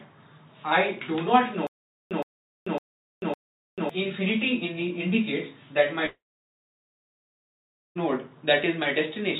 I do not know infinity indi indicates that my node that is my destination